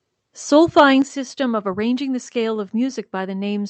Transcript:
Solfaing system of arranging the scale of music by the names